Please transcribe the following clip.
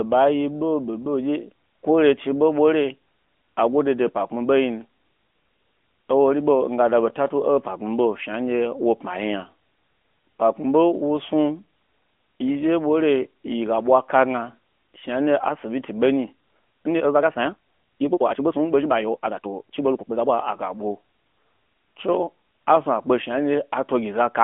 ɓa yi ɓe ɓe ɓe ɗye ko re chi ɓe ɓore, a gode de ‘pa kpmi ɓe yin ewori ɓe miga da ɓeta tu epa kpmi ɓe shna nɗye wo ‘pma yi yna. ‘pa kpmi ɓe, wo snu yi ɗye ɓore yiga ɓwa ka gna shna nɗye asibilo ɓe nyi nɗye eza ga sna yna yi kpeko achigbe snu yi ɓe zhi ɓa yi’o, aga to chigbe luku kpe za eɓwa aga ɓo, tso, asnu, a kpe shna nɗye a to gi zika